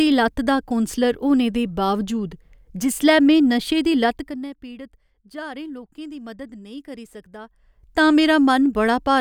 दी लत्त दा कौंसलर होने दे बावजूद, जिसलै में नशें दी लत्त कन्नै पीड़त ज्हारें लोकें दी मदद नेईं करी सकदा तां मेरा मन बड़ा